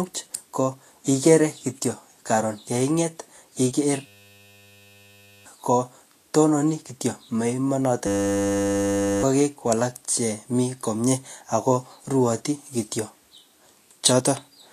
ii ko igere kityo karun yeing'eet igeer ko tonone kityo moiyemote ng'okik alak chemi komyee ako ruote kityo, choton